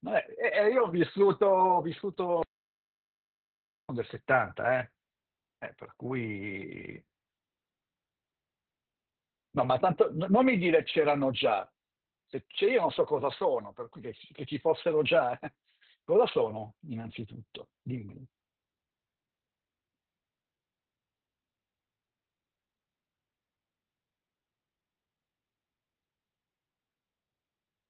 No, eh, eh, io ho vissuto, ho vissuto, sono del 70, eh. Eh, per cui No, ma tanto n- non mi dire c'erano già. Se c'è io non so cosa sono, per cui che, che ci fossero già. Cosa sono, innanzitutto? Dimmi.